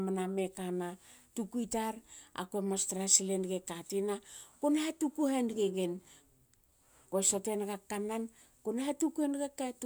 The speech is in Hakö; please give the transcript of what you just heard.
lamna mekana. tukui tar. akue mas tra silenigi katina kona hatuku hani gegen. Kue soten naga kanna kona hatuku enaga katun